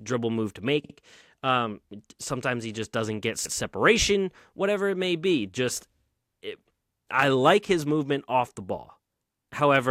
dribble move to make. Um, sometimes he just doesn't get separation, whatever it may be. Just, it, I like his movement off the ball. However,